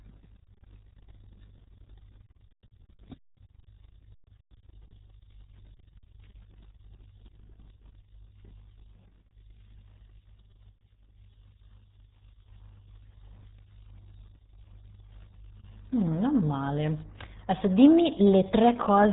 Mh, non male. Adesso dimmi le 3 cose